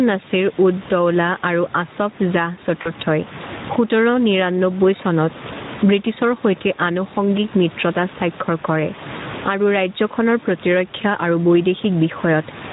নাছিৰ উদ দওলা আৰু আছফ জাহ চতুৰ্থই সোতৰ নিৰান্নব্বৈ চনত ব্ৰিটিছৰ সৈতে অনুসংগিক মিত্ৰতা স্বাক্ষৰ কৰে আৰু ৰাজ্যখনৰ প্ৰতিৰক্ষা আৰু বৈদেশিক বিষয়ত